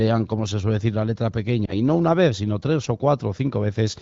lean como se suele decir la letra pequeña, y no una vez, sino tres o cuatro o cinco veces,